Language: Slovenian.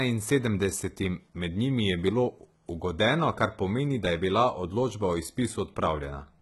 Enainsedemdesetim med njimi je bilo ugodeno, kar pomeni, da je bila odločba o izpisu odpravljena.